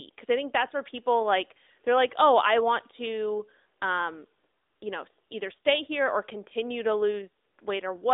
eat because i think that's where people like they're like oh i want to um you know either stay here or continue to lose weight or